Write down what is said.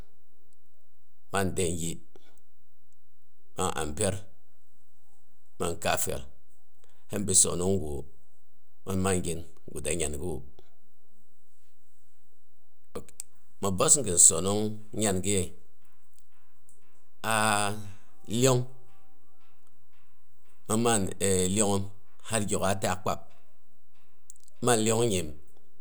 man dengi man amper, man kafel sɨn bi sononggu min mangin guda nyangiwu, mi bəs gin soonong nyangiye lyong mɨn man lyong har gyok'a taak kpab, man lyong nyim,